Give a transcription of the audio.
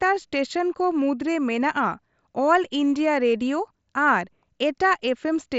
station ᱠᱚ ᱢᱩᱫᱽᱨᱮ ᱢᱮᱱᱟᱜᱼᱟ ᱚᱞ ᱤᱱᱰᱤᱭᱟ ᱨᱮᱰᱤᱭᱳ ᱟᱨ ᱮᱴᱟᱜ ᱮᱯᱷᱮᱢ